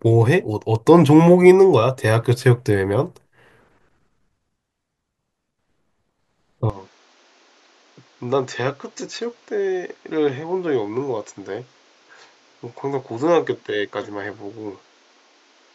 뭐 해? 어, 어떤 종목이 있는 거야? 대학교 체육대회면? 어. 난 대학교 때 체육대회를 해본 적이 없는 것 같은데. 뭐 항상 고등학교 때까지만 해보고,